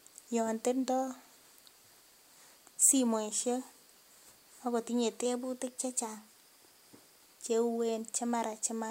yontindo simoishek akotinye tebutik chechang cheuen chemara